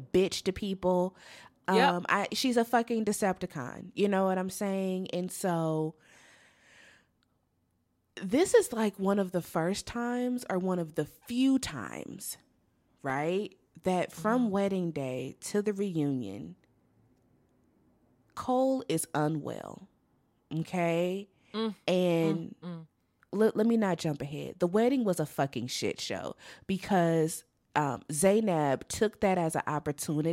bitch to people. Yep. Um, I she's a fucking Decepticon. You know what I'm saying? And so this is like one of the first times or one of the few times, right? that from mm-hmm. wedding day to the reunion, Cole is unwell. Okay. Mm, and mm, mm. Let, let me not jump ahead. The wedding was a fucking shit show because um, Zanab took that as an opportunity